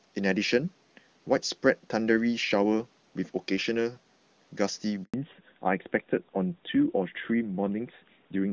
in addition widespread thundery showers with occasional gusty winds are expected on two or three mornings during